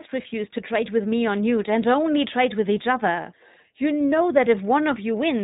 just refuse to trade with me or Newt and only trade with each other. You know that if one of you wins,